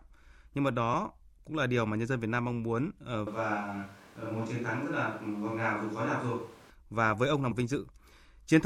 Nhưng mà đó cũng là điều mà nhân dân Việt Nam mong muốn ờ, và một chiến thắng rất là ngọt ngào dù khó nhọc rồi và với ông là vinh dự. Chiến